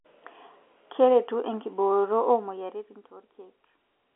Keretu enkibooroto oo moyiaritin toorkiek.